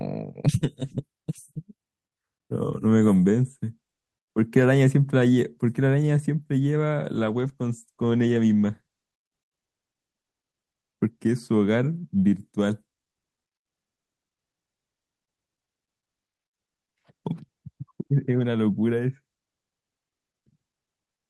No, no me convence. ¿Por qué la araña siempre, la lle- ¿Por qué la araña siempre lleva la web con, con ella misma? Porque es su hogar virtual. Es una locura eso.